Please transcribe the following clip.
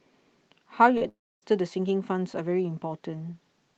how you administer the sinking funds are very important